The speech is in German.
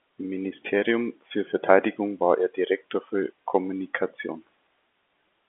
Im Ministerium für Verteidigung war er Direktor für Kommunikation.